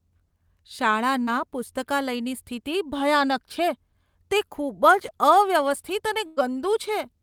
શાળાના પુસ્તકાલયની સ્થિતિ ભયાનક છે, તે ખૂબ જ અવ્યવસ્થિત અને ગંદું છે.